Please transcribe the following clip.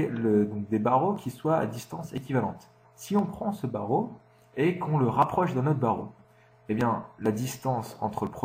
des barreaux qui soient à distance équivalente. Si on prend ce barreau et qu'on le rapproche d'un autre barreau, eh bien, la distance entre le